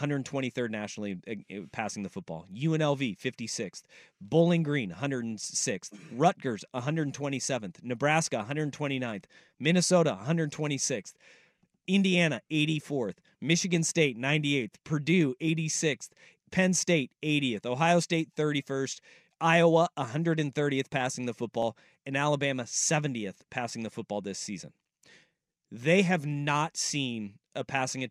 123rd nationally eh, eh, passing the football. UNLV 56th, Bowling Green 106th, Rutgers 127th, Nebraska 129th, Minnesota 126th, Indiana 84th, Michigan State 98th, Purdue 86th, Penn State 80th, Ohio State 31st, Iowa 130th passing the football, and Alabama 70th passing the football this season. They have not seen a passing